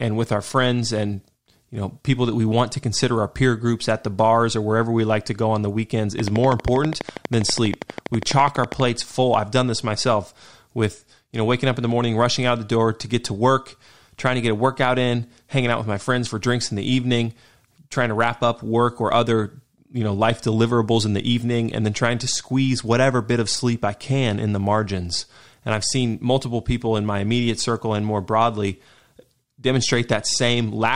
and with our friends and you know, people that we want to consider our peer groups at the bars or wherever we like to go on the weekends is more important than sleep. We chalk our plates full. I've done this myself with, you know, waking up in the morning, rushing out the door to get to work, trying to get a workout in, hanging out with my friends for drinks in the evening, trying to wrap up work or other, you know, life deliverables in the evening, and then trying to squeeze whatever bit of sleep I can in the margins. And I've seen multiple people in my immediate circle and more broadly demonstrate that same lack